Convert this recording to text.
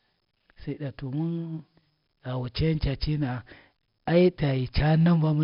gha wa cayan ca cina’a, ai ca ghi cani nan ba muna